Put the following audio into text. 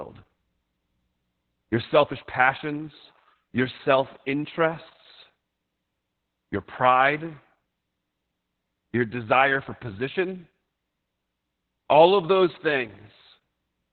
Your selfish passions, your self interests, your pride, your desire for position, all of those things